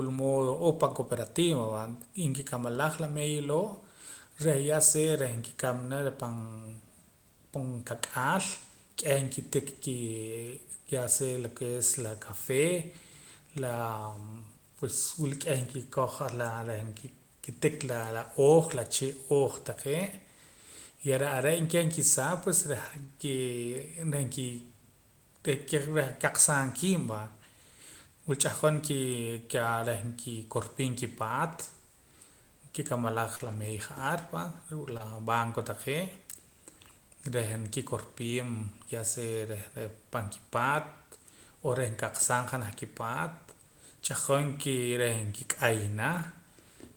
wila mood o pan cooperativa va y nkikamalaj la meeya loo' reh ya sea reh nkikamana pan pankak'aal k'eh nkitik kii ya sea lo ke es la café la pues wila k'eh nkikoj la reh nkitik la ooj la chee' ooj taqee' y reh are' keh nkisaa pues reh nkii reh nkii reh keh nkaqsaam kiib' va wila ch'ahqon nkii'kaa reh nkikorpii kipaat nkikamalal la meeya ja'ar va ruu' la banco taqee' reh nkikorpiim ya sea reh reh pan kipaat o reh nkaqsaa janaj kipaat ch'ahqon kii reh nkiik'ayana